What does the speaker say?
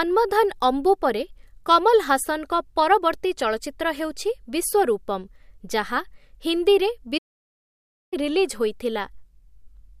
ମନ୍ମଧନ୍‌ ଅମ୍ବୁ ପରେ କମଲ ହାସନ୍‌ଙ୍କ ପରବର୍ତ୍ତୀ ଚଳଚ୍ଚିତ୍ର ହେଉଛି 'ବିଶ୍ୱରୂପମ୍', ଯାହା ହିନ୍ଦୀରେ ରିଲିଜ୍ ହୋଇଥିଲା ।